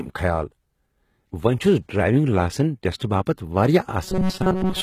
خیال! وۄنہِ چُھس ڈرایوِنگ لاسن ٹیسٹہٕ باپت وارِیاہ آسٲنی سان محصوص